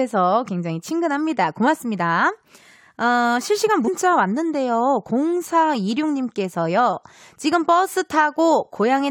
비슷해서 굉장히 친근합니다. 고맙습니다. 어, 실시간 문자 왔는데요. 0426님께서요. 지금 버스 타고 고향에